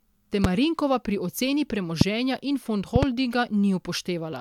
Te Marinkova pri oceni premoženja Infond Holdinga ni upoštevala.